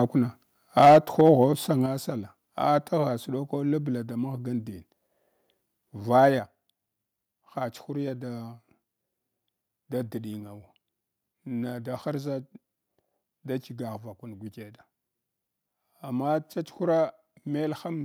makwnah tuhogho sangasala ah taghasɗoka labla da maghgan dine vaya ha duhurya da diɗinga wa na da harʒa da qigaghvakum kudkada amma chada hura melhamdiya